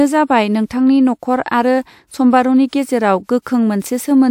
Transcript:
जाबाय नोंथांनि न'खर आरो सम्बारूनि गेजेराव गोखों मोनसे सोमोन्दो